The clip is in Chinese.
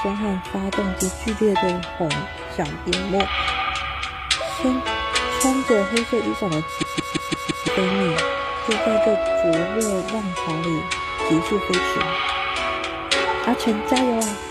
声，和发动机剧烈的轰响淹没。身穿着黑色衣裳的骑飞翼，就在这灼热浪潮里急速飞驰。阿成，加油啊！